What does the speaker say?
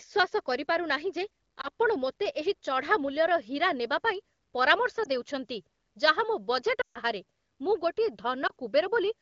ବିଶ୍ୱାସ କରିପାରୁନାହିଁ ଯେ ଆପଣ ମୋତେ ଏହି ଚଢ଼ାମୂଲ୍ୟର ହୀରା ନେବା ପାଇଁ ପରାମର୍ଶ ଦେଉଛନ୍ତି, ଯାହା ମୋ ବଜେଟ ବାହାରେ! ମୁଁ ଗୋଟିଏ ଧନ କୁବେର ବୋଲି